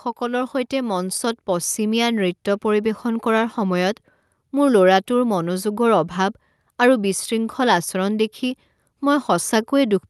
বন্ধুসকলৰ সৈতে মঞ্চত পশ্চিমীয়া নৃত্য পৰিৱেশন কৰাৰ সময়ত মোৰ ল'ৰাটোৰ মনোযোগৰ অভাৱ আৰু বিশৃংখল আচৰণ দেখি মই সঁচাকৈয়ে দুখ